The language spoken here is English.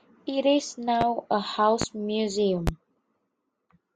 It is now a house museum.